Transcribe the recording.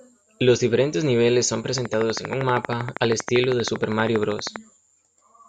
Los diferentes niveles son presentados en un mapa al estilo de Super Mario Bros.